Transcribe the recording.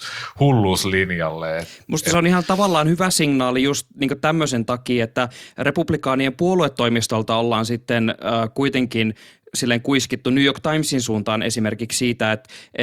hulluuslinjalle. Musta et, se on ihan tavallaan hyvä signaali just niin kuin tämmöisen takia, että republikaanien puoluetoimistolta ollaan sitten äh, kuitenkin silleen kuiskittu New York Timesin suuntaan esimerkiksi siitä,